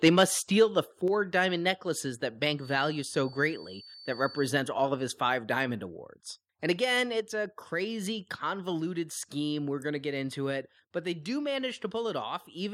They must steal the four diamond necklaces that Bank values so greatly that represent all of his five diamond awards. And again, it's a crazy, convoluted scheme. We're going to get into it. But they do manage to pull it off, even